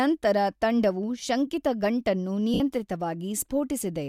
ನಂತರ ತಂಡವು ಶಂಕಿತ ಗಂಟನ್ನು ನಿಯಂತ್ರಿತವಾಗಿ ಸ್ಫೋಟಿಸಿದೆ.